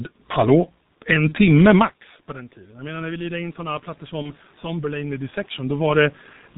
hallå, en timme max på den tiden. Jag menar när vi lirade in sådana plattor som Somberlane med Dissection, då var det